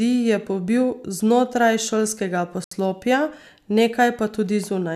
je pobil znotraj šolskega poslopja, nekaj pa tudi zunaj.